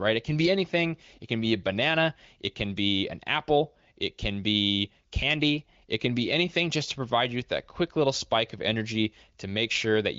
right? It can be anything. It can be a banana, it can be an apple, it can be candy, it can be anything just to provide you with that quick little spike of energy to make sure that